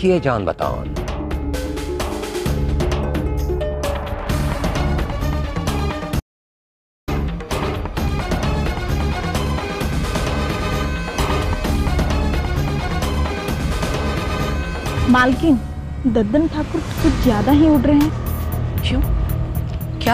रखिए जॉन बताओ मालकिन ददन ठाकुर कुछ ज्यादा ही उड़ रहे हैं क्यों क्या